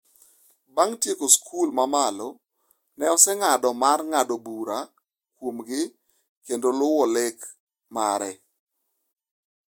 Bang’ tieko sikul ma malo, ne oseng’ado mar ng’ado bura kuomgi kendo "luwo lek mare".